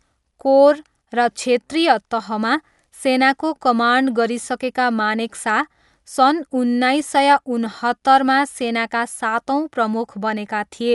Core र क्षेत्रीय तहमा सेनाको कमान्ड गरिसकेका मानेकसा सन् उन्नाइस सय उनहत्तरमा सेनाका सातौँ प्रमुख बनेका थिए।